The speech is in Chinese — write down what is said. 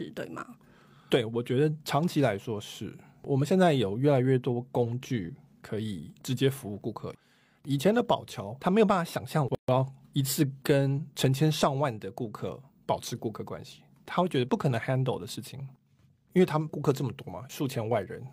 对吗？对，我觉得长期来说是。我们现在有越来越多工具可以直接服务顾客。以前的宝桥，他没有办法想象我要一次跟成千上万的顾客保持顾客关系，他会觉得不可能 handle 的事情，因为他们顾客这么多嘛，数千万人，